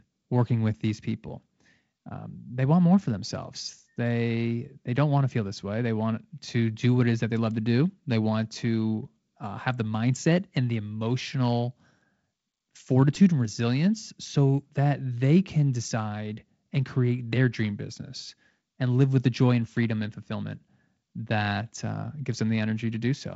working with these people. Um, they want more for themselves. They they don't want to feel this way. They want to do what it is that they love to do. They want to uh, have the mindset and the emotional fortitude and resilience so that they can decide and create their dream business and live with the joy and freedom and fulfillment that uh, gives them the energy to do so.